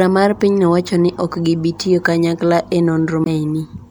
mar pinyno wacho ni ok gibi tiyo kanyakla e nonro maeni.